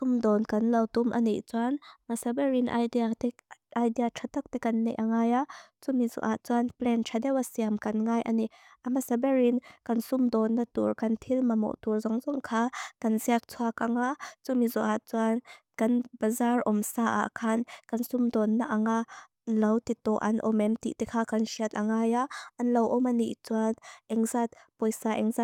Súmdón kan lau túm ani i tsuan, masaberin ai dea txatak te kan ne anga ya. Tsu misua tsuan plén txadewa siam kan ngai ani. A masaberin kan súmdón natúr kan til mamútúr zong zong kaa. Kan siak tsuak anga, tsu misua tsuan kan bazaar om saa akan. Kan súmdón na anga, lau titó an omem titiká kan siat anga ya. An lau oma ni i tsuan, engzat poisa engzat